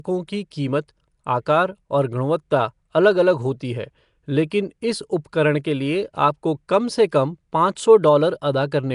की कीमत, आकार और गुणवत्ता अलग अलग होती है, लेकिन इस उपकरण के लिए आपको कम से कम पाँच सौ डॉलर अदा करने